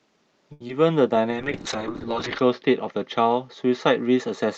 given the dynamic psychological state of the child suicide risk assessment